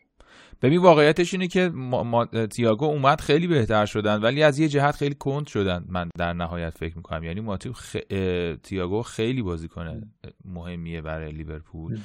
ببین واقعیتش اینه که ما، ما، اومد خیلی بهتر شدن ولی از یه جهت خیلی کند شدن من در نهایت فکر میکنم یعنی ماتیو خ... خیلی خیلی کنه مهمیه برای لیورپول